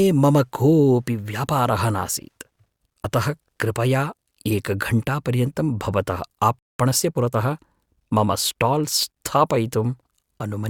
मम कोपि व्यापारः नासीत्, अतः कृपया एकघण्टापर्यन्तं भवतः आपणस्य पुरतः मम स्टाल् स्थापयितुम्